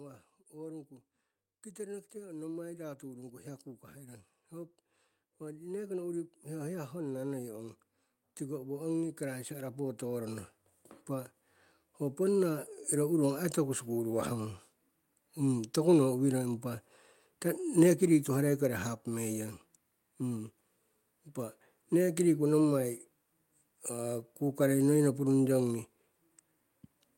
gawah orungku, kitorino kite ong nommai ratung rungku hiya kukaherong. Ho, ho nekono uri ho hiya honna noi ong, tiko owo ongi kairasisi arapo torono, impa, ho ponna iro ururong ai toku sikuru wah gung. toku no uwirong, impa, neki rituharei kori hapomeiyong.impa, neki riku nommai kukarei noi nopurung yongi